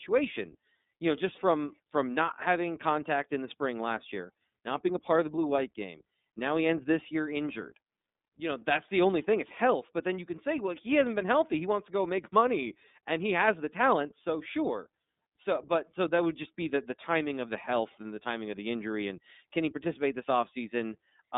situation. You know, just from from not having contact in the spring last year, not being a part of the blue white game. Now he ends this year injured you know that's the only thing is health but then you can say well he hasn't been healthy he wants to go make money and he has the talent so sure so but so that would just be the the timing of the health and the timing of the injury and can he participate this offseason